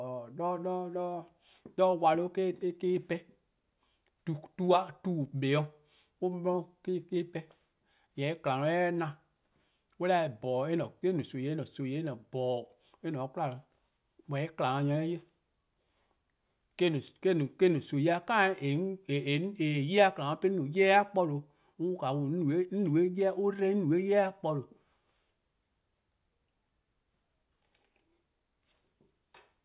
'de :wor eh 'pehn. tu :on blu-a 'de on 'di 'de eh 'pehn, jorwor: eh :kma 'i eh 'ye :na, an 'da-dih :bhoror: eh no nimi eh :ne :bhoror: eh :ne 'de 'kwla, but eh :kma worn nyor 'ye-eh 'ye. eh-: no nimi-a kind :eh :korn 'ye-a :kma worn 'de eh :korn 'ye-a kpor :due 'on no. 'On'wluh-a wluh on 'dba-eh 'on no-eh 'ye-a kpor :due'